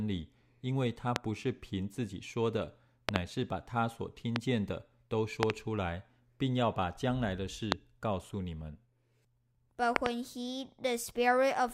理，因为他不是凭自己说的，乃是把他所听见的都说出来，并要把将来的事告诉你们。but when He, the Spirit of